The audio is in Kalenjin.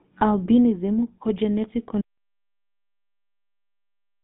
albinism ko genetic